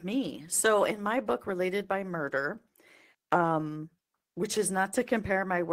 me. So, in my book, Related by Murder, um, which is not to compare my